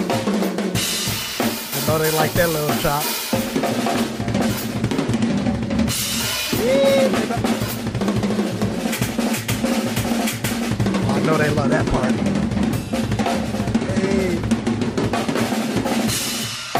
I know they like that little chop. I know they love that part. Hey.